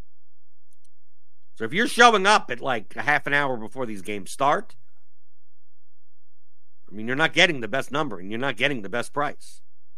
So if you're showing up at like a half an hour before these games start, I mean, you're not getting the best number and you're not getting the best price.